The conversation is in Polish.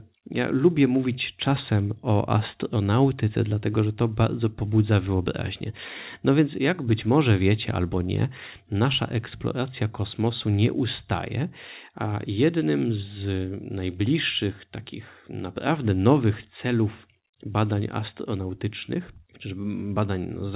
ja lubię mówić czasem o astronautyce, dlatego że to bardzo pobudza wyobraźnię. No więc, jak być może wiecie albo nie, nasza eksploracja kosmosu nie ustaje, a jednym z najbliższych takich naprawdę nowych celów badań astronautycznych, czy badań z